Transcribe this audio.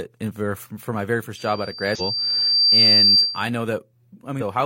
for, for my very first job out of grad school and i know that I mean, so how